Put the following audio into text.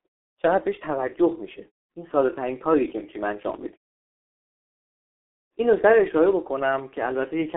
چقدر بهش توجه میشه این ساده ترین کاریه که میتونیم انجام بدیم این نکته رو اشاره بکنم که البته یه کمی